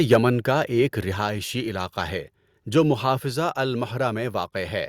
یمن کا ایک رہائشی علاقہ ہے جو محافظہ المہرہ میں واقع ہے۔